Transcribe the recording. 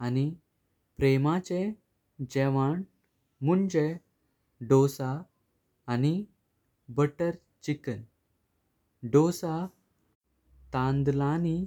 आणि प्रेमाचे जेवन मुझें दोसा आणि बटर चिकन, दोसा तांदळानी